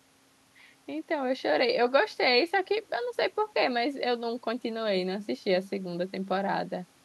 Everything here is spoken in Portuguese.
Então, eu chorei. Eu gostei, só que eu não sei por quê, mas eu não continuei, não assisti a segunda temporada.